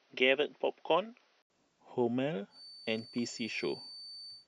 Garrett Popcorn Hormel and P C Show